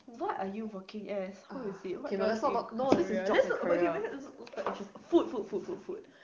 what are you working as how is it what drives you in career let's look okay let's look for interest food food food food food